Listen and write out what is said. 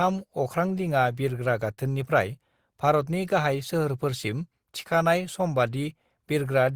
अख्रांदिङा बिरग्रा गाथोननिफ्राय भारतनि गाहाय सोहोरफोरसिम थिखानाय समबादि बिरग्रा